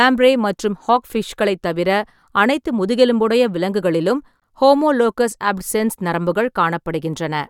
Lamprey மற்றும் ஹாக்ஃபிஷ்களைத் தவிர அனைத்து முதுகெலும்புடைய விலங்குகளிலும் ஹோமோலோகஸ் அப்சென்ஸ் நரம்புகள் காணப்படுகின்றன.